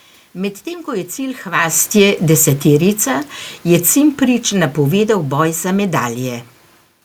Medtem ko je cilj Hvastije deseterica, je Cimprič napovedal boj za medalje.